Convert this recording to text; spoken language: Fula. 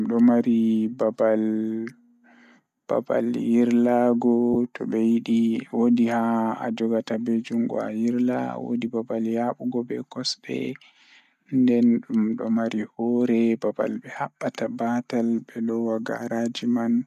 naŋŋude laawol